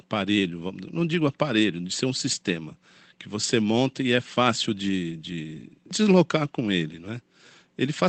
aparelho, vamos, não digo aparelho, de ser um sistema que você monta e é fácil de, de deslocar com ele, não é? Ele